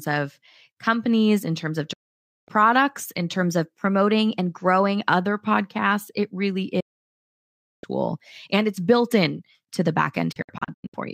of companies, in terms of products, in terms of promoting and growing other podcasts. It really is tool. And it's built in to the back end here at Podbean for you.